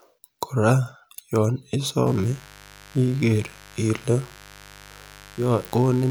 Koraa yon isome ikee ile komin